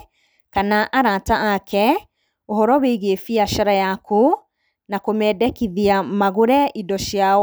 kana arata aake ũhoro wĩgiĩ biacara yaku na kũmendekithia magũre indo ciao